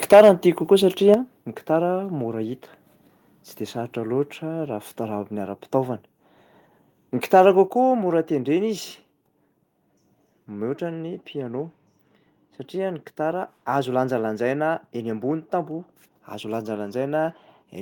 gitara no tiako kokoa satria ny gitara mora hita, tsy de sarotra loatra raha fitara- ny ara-pitaovana. Ny gitara kokoa mora tendrena izy mihoatran'ny piano satria ny gitara azo lanjalanjaina eny ambony tamboho, azo lanjalanjaina eny